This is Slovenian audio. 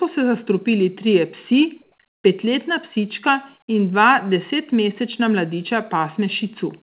so se zastrupili trije psi, petletna psička in dva desetmesečna mladiča pasme šicu.